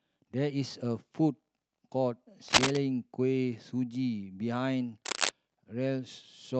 there is a food court selling Kuih Suji behind Rayshawn